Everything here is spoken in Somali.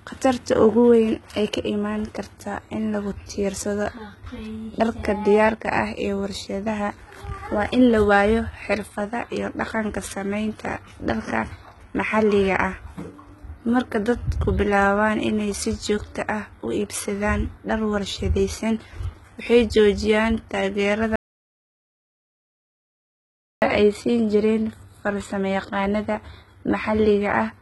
Khatarta ugu weyn ee ka imaan karta in lagu tiirsado dharka diyaarka ah ee warshadaha waa in la waayo xirfadda iyo dhaqanka samaynta dharka maxaliga ah. Marka dadku bilaabaan inay si joogto ah u iibsadaan dhar warshadaysan waxay joojiyaan ay siin jireen farsamayaqaannada maxaliga ah